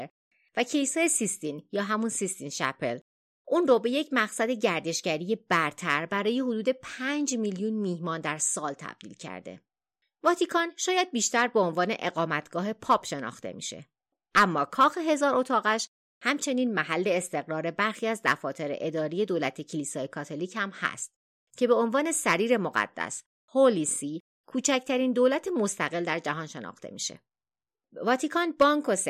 و کلیسای سیستین یا همون سیستین شپل اون رو به یک مقصد گردشگری برتر برای حدود 5 میلیون میهمان در سال تبدیل کرده. واتیکان شاید بیشتر به عنوان اقامتگاه پاپ شناخته میشه. اما کاخ هزار اتاقش همچنین محل استقرار برخی از دفاتر اداری دولت کلیسای کاتولیک هم هست که به عنوان سریر مقدس هولیسی کوچکترین دولت مستقل در جهان شناخته میشه. واتیکان بانک و